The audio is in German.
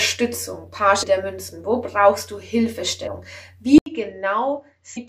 Unterstützung, Page der Münzen? Wo brauchst du Hilfestellung? Wie genau sieht